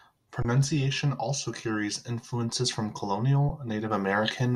Pronunciation also carries influences from colonial, Native American,